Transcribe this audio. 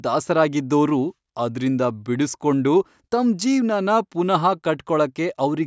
ದಾಸರಾಗಿದ್ದೋರು ಅದ್ರಿಂದ ಬಿಡುಸ್ಕೊಂಡು ತಮ್ ಜೀವ್ನನ ಪುನಃ ಕಟ್ಕೊಳಕ್ಕೆ ಅವ್ರಿಗ್